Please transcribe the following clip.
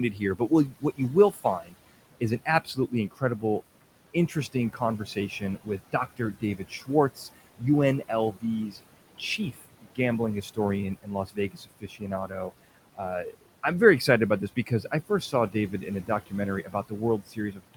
it here. But we'll, what you will find is an absolutely incredible interesting conversation with Dr. David Schwartz, UNLV's chief gambling historian and Las Vegas aficionado. Uh, I'm very excited about this because I first saw David in a documentary about the World Series of Poker,